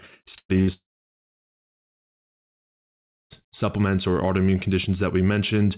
studies supplements or autoimmune conditions that we mentioned